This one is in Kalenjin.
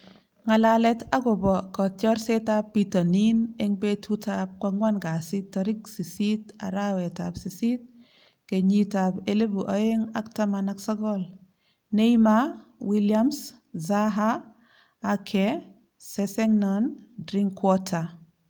Ng'alalet akobo kotiorsetab bitonin eng betutab kwang'wan kasi tarik sisit , arawetab sisit, kenyitab elebu oeng ak taman ak sokol:Neymar, Williams, Zaha, Ake, Sessegnon, Drinkwater